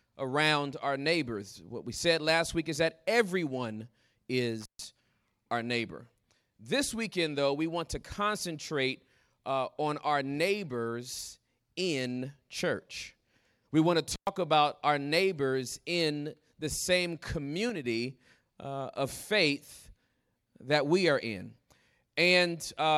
around our neighbors. What we said last week is that everyone is our neighbor. This weekend, though, we want to concentrate uh, on our neighbors in church. We want to talk about our neighbors in the same community uh, of faith that we are in. And uh,